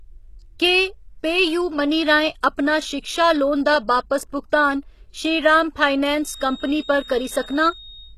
केह् पेऽयू मनी राहें अपना शिक्षा लोन दा बापस भुगतान श्रीराम फाइनेंस कंपनी पर करी सकनां?